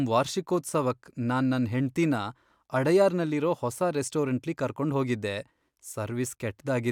ವಾರ್ಷಿಕೋತ್ಸವಕ್ ನಾನ್ ನನ್ ಹೆಂಡತಿನ ಅಡಯಾರ್ನಲ್ಲಿರೋ ಹೊಸ ರೆಸ್ಟೋರೆಂಟ್ಲಿ ಕರ್ಕೊಂಡ್ ಹೋಗಿದ್ದೆ ಸರ್ವಿಸ್ ಕೆಟ್ದಾಗಿತ್